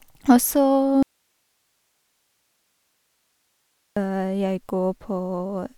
Og så jeg gå på